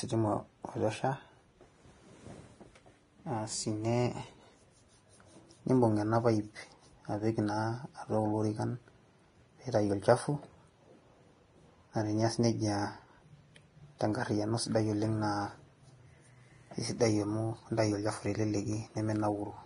ositima oitosha, asi ne nibung ena pipe, apik na atua kulo orikan nitayu olchafu, naa teenias nejia nitayu orkasi teleleki niminauru.